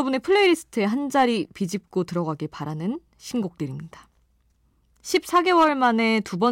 여러분의 플레이리스트에 한 자리 비집고 들어가길 바라는 신곡들입니다. 14개월 만에 두